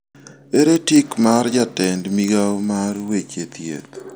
Ere tig' mar jatend migawo mar weche thieth?